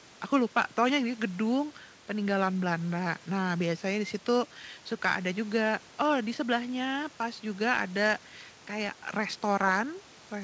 Aku lupa, taunya ini gedung peninggalan Belanda. Nah, biasanya di situ suka ada juga. Oh, di sebelahnya pas juga ada kayak restoran,